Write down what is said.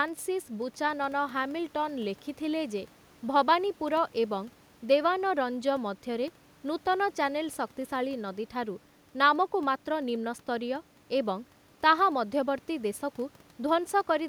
Francis Buchanan Hamilton ଲେଖିଥିଲେ ଯେ ଭବାନୀପୁର ଏବଂ ଦେୱାନରଞ୍ଜ ମଧ୍ୟରେ ନୂତନ ଚାନେଲ ଶକ୍ତିଶାଳୀ ନଦୀ ଠାରୁ ନାମକୁ ମାତ୍ର ନିମ୍ନସ୍ତରୀୟ ଏବଂ ତାହା ମଧ୍ୟବର୍ତ୍ତୀ ଦେଶକୁ ଧ୍ୱଂସ